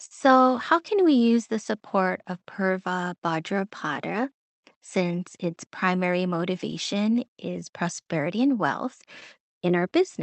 So, how can we use the support of Purva Bhadrapada since its primary motivation is prosperity and wealth in our business?